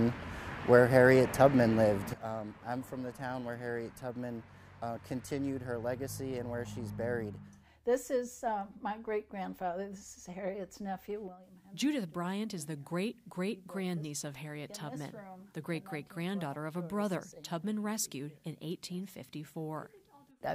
where Harriet Tubman lived. Um, I'm from the town where Harriet Tubman uh, continued her legacy and where she's buried. This is uh, my great grandfather. This is Harriet's nephew, William. Henry. Judith Bryant is the great great grandniece of Harriet Tubman, the great great granddaughter of a brother Tubman rescued in 1854. I